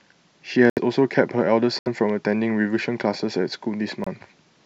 she has also kept her elder son from attending revision classes at school this month